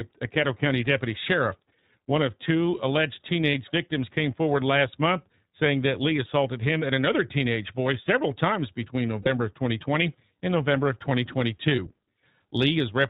a Caddo County deputy sheriff. One of two alleged teenage victims came forward last month saying that Lee assaulted him and another teenage boy several times between November of 2020 and November of 2022. Lee is